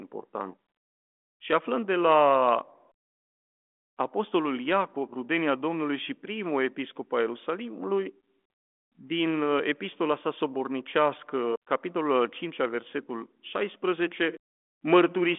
important. Și aflăm de la Apostolul Iacob, rudenia Domnului și primul episcop al Ierusalimului, din uh, epistola sa sobornicească, capitolul 5, versetul 16,